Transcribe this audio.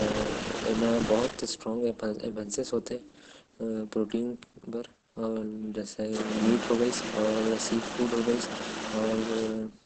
याम नाम के खाना आएल। एहि